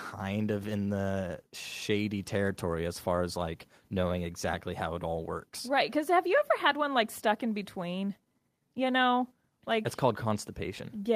kind of in the shady territory as far as like knowing exactly how it all works. Right, cuz have you ever had one like stuck in between? You know, like It's called constipation.